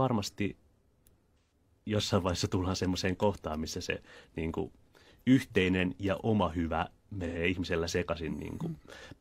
varmasti jossain vaiheessa tullaan semmoiseen kohtaan, missä se niin kuin yhteinen ja oma hyvä menee ihmisellä sekaisin niin kuin,